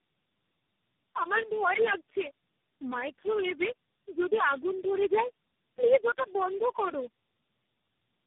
আমার ভয় লাগছে মাইক্রোওয়েভে যদি আগুন ধরে যায়। প্লিজ ওটা বন্ধ করো।